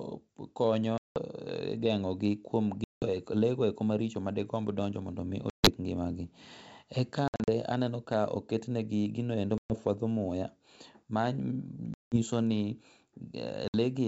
konyo gengo gi kuom lee e ko maricho ma di gombo donjo mondo mi ngima gi e kande aneno ka oket ne gi gino e ndi fuadho ne gi muya ma ngiso ni legi